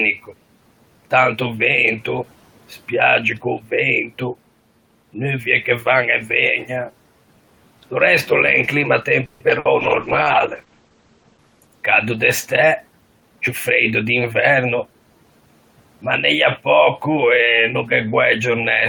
tanto vento, spiage co-o vento, nuvie che van e vëgnan; do resto, o l'é un climma temperou normale, cado de stæ ciù freido d'inverno, ma neia pöco e no gh'é guæi giornæ